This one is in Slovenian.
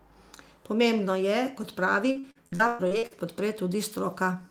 Pomembno je, kot pravi, da projekt podpre tudi stroka.